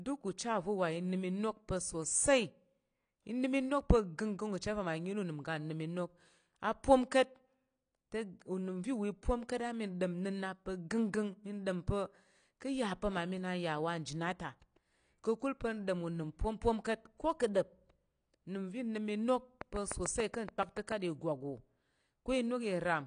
duk uche ve wa inim inok pasosai inim inok pa gingin uche ve ma nyina unim ga nim inok a pwon kat te unim vi uwa i pwon kat a mi dem nnenap pa ginging mi dem pa kaya pa manima nya wa nji nata kakul pa ndem unim pwon pwon kat ko kedep unim vi nim inok pa sosai kan pak tica igwak wo ko inok i ram